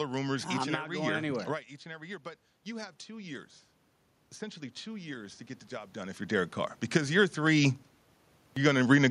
the rumors each I'm and every year. Anywhere. Right, each and every year. But you have two years, essentially two years to get the job done if you're Derek Carr. Because year three, you're going to